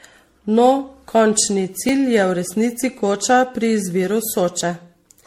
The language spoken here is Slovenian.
No, končni cilj je v resnici Koča pri izviru Soče.